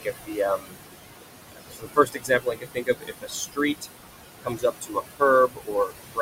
if the um, uh, so the first example I could think of, if a street comes up to a curb or